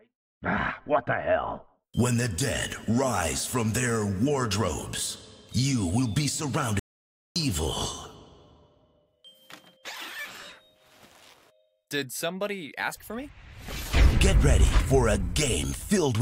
Ah, what the hell? When the dead rise from their wardrobes, you will be surrounded evil. Did somebody ask for me? Get ready for a game filled